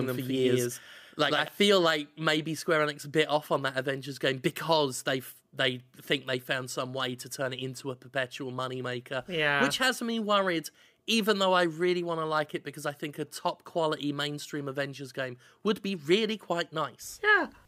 them for years. Like I feel like maybe Square Enix bit off on that Avengers game because they have they think they found some way to turn it into a perpetual moneymaker. Yeah. Which has me worried, even though I really want to like it because I think a top quality mainstream Avengers game would be really quite nice. Yeah.